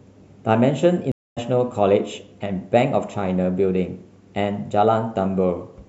Dimension International College and Bank of China Building and Jalan Tambur